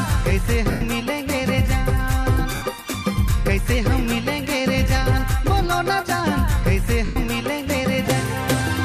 कैसे हम मिलेंगे रे जान कैसे हम मिलेंगे रे जान बोलो ना जान कैसे हम मिलेंगे रे जान